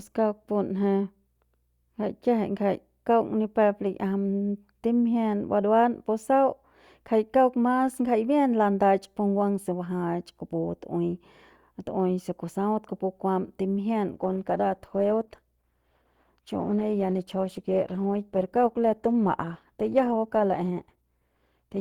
kauk punje jai kiajai ngjai kauk ni pep likiajam timjiem buruan pus sau ngjai kauk mas ngjai bien landach pu nguang se bajach kupu tu'ui tu'ui se kusaut kupu kuam timjiem kon karat jueut chumani ya nichjaut xikit rajuk per kauk lem tuma'a tingyiajau kauk la'eje